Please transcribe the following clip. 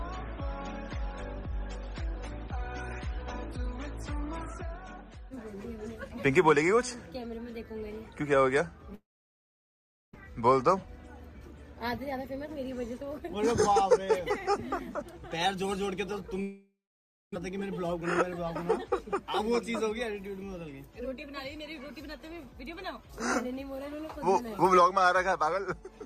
पिंकी बोलेगी कुछ कैमरे में देखूंगा नहीं क्यों क्या हो गया बोल दो ज्यादा फेमस मेरी वजह से पैर जोड़ जोड़ के तो तुम था कि मेरे ब्लॉग बनाओ मेरे ब्लॉग बनाओ अब वो चीज होगी एटीट्यूड में बदल गई रोटी बना रही मेरी रोटी बनाते हुए वीडियो बनाओ मैंने नहीं बोला उन्होंने वो वो ब्लॉग में आ रखा है पागल